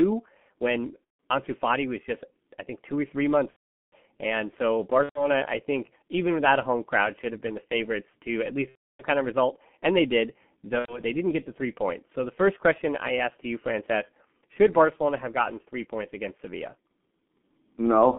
when Ansu Fati was just, I think, two or three months And so Barcelona, I think, even without a home crowd, should have been the favorites to at least kind of result. And they did, though they didn't get the three points. So the first question I asked to you, Frances, should Barcelona have gotten three points against Sevilla? No,